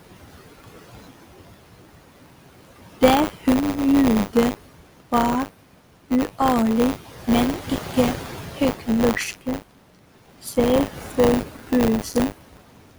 Det hun gjorde var uærlig, men ikke hyklersk, sier Ferguson.